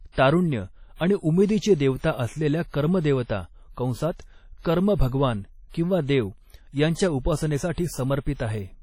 तारुण्य आणि उमेदीचे देवता असलेल्या कर्म देवता कंसात कर्म भगवान किंवा देव यांच्या उपासनेसाठी समर्पित आहे.